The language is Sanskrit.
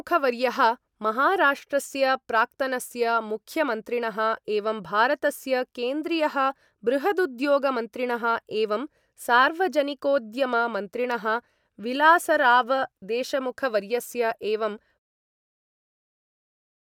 देशमुखवर्यः महाराष्ट्रस्य प्राक्तनस्य मुख्यमन्त्रिणः एवं भारतस्य केन्द्रीयः बृहदुद्योगमन्त्रिणः एवं सार्वजनिकोद्यम मन्त्रिणः विलासराव देशमुखवर्यस्य एवं वैशाल्याः पुत्रः अस्ति।